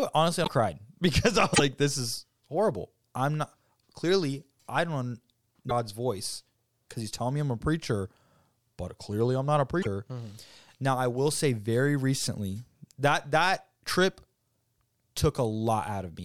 honestly, I'm cried because I like, this is horrible. I'm not clearly I don't God's voice because He's telling me I'm a preacher, but clearly I'm not a preacher. Mm-hmm. Now I will say, very recently that that trip took a lot out of me.